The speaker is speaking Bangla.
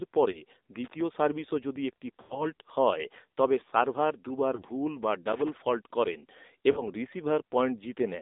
পরে দ্বিতীয় সার্ভিসও যদি একটি ফল্ট হয় তবে সার্ভার দু'বার ভুল বা ডাবল ফল্ট করেন, রিসিভার পয়েন্ট জিতে নেন।